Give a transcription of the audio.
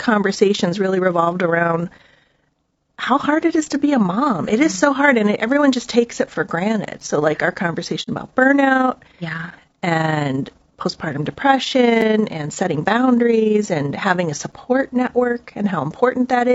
conversations really revolved around how hard it is to be a mom. It is mm. so hard, and it, everyone just takes it for granted. So, like our conversation about burnout, yeah, and postpartum depression, and setting boundaries, and having a support network, and how important that